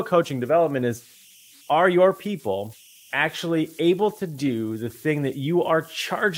coaching development is are your people actually able to do the thing that you are charging